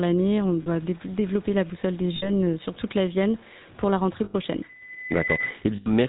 l'année. On doit développer la boussole des jeunes sur toute la Vienne pour la rentrée prochaine. D'accord. Eh bien, merci